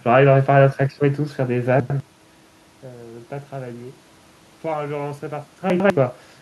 Genre, il aurait parlé d'attraction et tout, se faire des vannes, euh, pas travailler. Enfin, genre, on serait parti de travail, quoi.